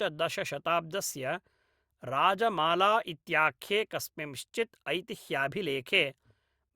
पञ्चदश शताब्दस्य राजमालाइत्याख्ये कस्मिँश्चित् ऐतिह्याभिलेखे